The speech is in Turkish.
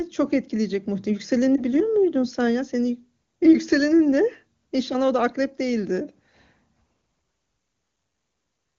çok etkileyecek muhtemelen. Yükselenini biliyor muydun sen ya? Seni e, yükselenin ne? İnşallah o da akrep değildi.